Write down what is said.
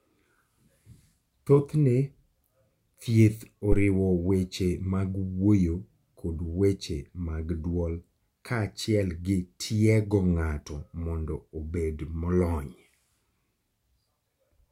Thothne, thieth oriwo weche mag wuoyo kod weche mag dwol kaachiel gi tiego ng'ato mondo obed molony.